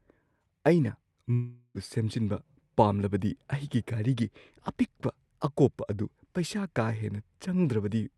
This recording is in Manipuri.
ꯑꯩꯅ ꯁꯦꯝꯖꯤꯟꯕ ꯄꯥꯝꯂꯕꯗꯤ ꯑꯩꯒꯤ ꯒꯥꯔꯤꯒꯤ ꯑꯄꯤꯛꯄ ꯑꯀꯣꯞꯄ ꯑꯗꯨ ꯄꯩꯁꯥ ꯀꯥ ꯍꯦꯟꯅ ꯆꯪꯗ꯭ꯔꯕꯗꯤ